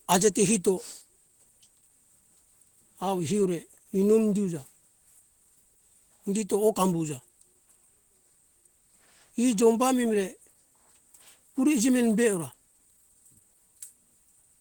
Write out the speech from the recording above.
ajeti hito awe hiure inumu indi iuja indito oh kambuja e jombu amimre puri jimem be ora